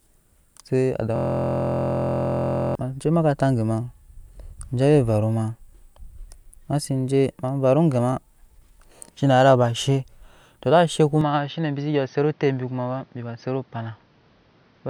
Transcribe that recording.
ze ada maje emakaranta gema je awa everu ma ma seje ma varugema shine harii aba she sa ba shekkuma shine bi si gyɔɔ set otep bi kuma bu biba set opan a zee ebi se